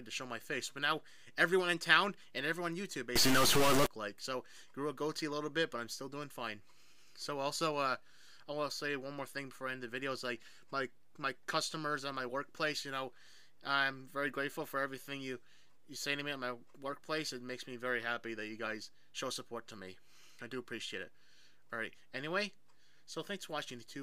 to show my face. But now everyone in town and everyone on YouTube basically knows who I look like. So grew a goatee a little bit, but I'm still doing fine. So also, uh, I want to say one more thing before I end the video. Is like my my customers at my workplace. You know, I'm very grateful for everything you you say to me at my workplace. It makes me very happy that you guys show support to me. I do appreciate it. All right. Anyway, so thanks for watching the You